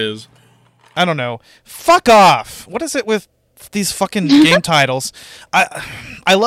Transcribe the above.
is. I don't know. Fuck off. What is it with these fucking game titles. I I love